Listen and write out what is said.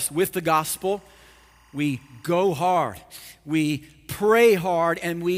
with the gospel, we go hard, we pray hard, and we